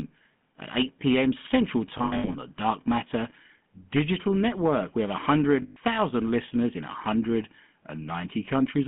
at 8 p.m. Central Time on the Dark Matter Digital Network. We have 100,000 listeners in 190 countries